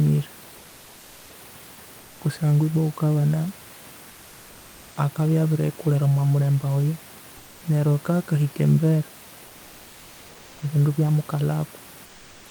kusangwa ibwa ghukabana akabya abirikulhira omwa mulhembe oyo neryo akabya akahika ambere ebindu ebyamukalhaku